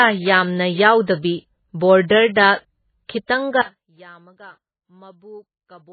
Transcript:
ꯌꯥꯝꯅ ꯌꯥꯎꯗꯕꯤ, ꯕꯣꯗꯔꯗ ꯈꯤꯇꯪꯒ ꯀꯕꯣꯛ